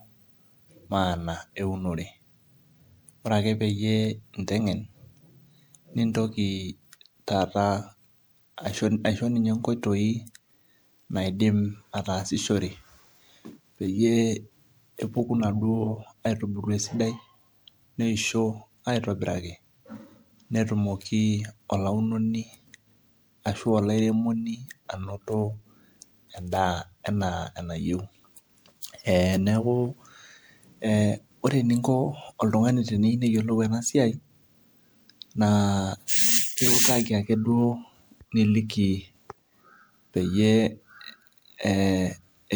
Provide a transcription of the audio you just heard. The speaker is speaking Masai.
maana eunore ore ake pee inteng'en nintoki aisho ninye inkoitoi eunore pee epuku inaduo aitubulu esidai neishoo eitobiraki netumoki olaunoni ashua olairemoni anoto endaa enaa enayieu neeku ore eninko oltung'ani teniyieu neyiolou ena siai naa iutaki ake duo niliki peyie